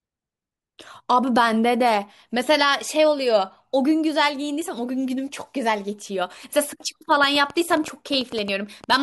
Abi bende de. Mesela şey oluyor. O gün güzel giyindiysem o gün günüm çok güzel geçiyor. Mesela saçımı falan yaptıysam çok keyifleniyorum. Ben